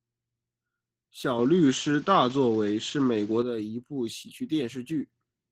小律师大作为是美国的一部喜剧电视剧。